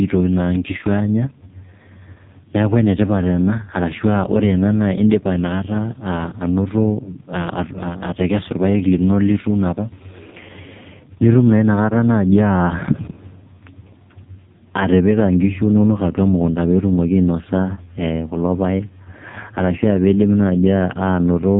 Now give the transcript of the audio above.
peepuonu ingishu aanya niaku enetipat ena ashu aa ore ena naa indipa nakata ainoto ilapek linono lituuno opa nitum naa inakata atipika ngishu inonok atua emukunda peetumoki ainosa kulo paekarashu aa piidip nai anoto